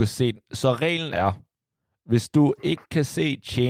kan se den. Så reglen er, hvis du ikke kan se, at